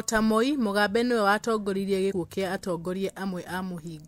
ta Moi, Mugabe nĩ we watongoririe gĩkuũ kĩa atongoria amwe a mũhĩnga.